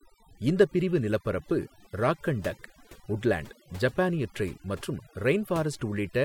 இந்த பிரிவு நிலப்பரப்பு, ராக் அண்ட் டக், உட்லண்ட், ஜப்பானிய டிரெயில் மற்றும் ரெயின் ஃபாரஸ்ட் உள்ளிட்ட